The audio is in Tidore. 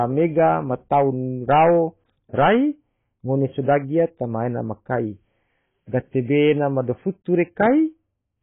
mega ma taun rao rai ngone sodagi ya tama ena ma kai gate be ena madafutu re kai